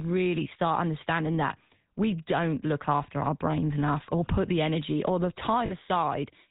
really start understanding that we don't look after our brains enough or put the energy or the time aside